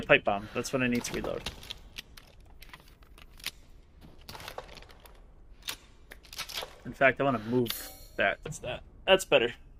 pipe bomb. That's what I need to reload. In fact, I want to move that. That's that. That's better.